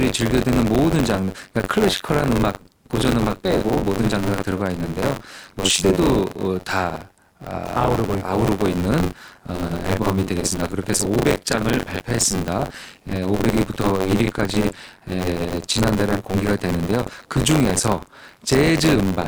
즐겨 듣는 모든 장르 그러니까 클래시컬한 음악 고전 음악 빼고 모든 장르가 들어가 있는데요. 뭐 시대도 어, 다 아, 아우르고, 있고. 아우르고 있는 어, 앨범이 되겠습니다. 그렇게 해서 500장을 발표했습니다. 에, 500위부터 1위까지 에, 지난달에 공개가 되는데요. 그 중에서 재즈 음반